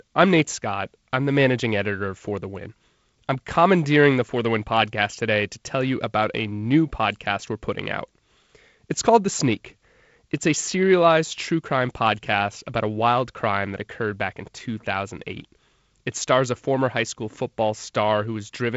I'm Nate Scott. I'm the managing editor for The Win. I'm commandeering the For the Win podcast today to tell you about a new podcast we're putting out. It's called The Sneak. It's a serialized true crime podcast about a wild crime that occurred back in 2008. It stars a former high school football star who was driven